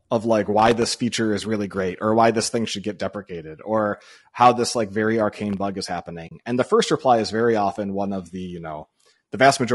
of like why this feature is really great or why this thing should get deprecated or how this like very arcane bug is happening. And the first reply is very often one of the, you know, the vast